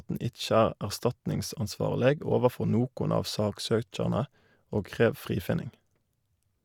staten ikkje er erstatningsansvarleg overfor nokon av saksøkjarane og krev frifinning.